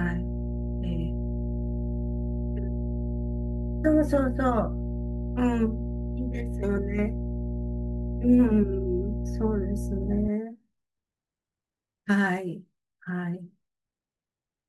い。えーそうそうそう。うん。いいですよね。うん。そうですね。はい。はい。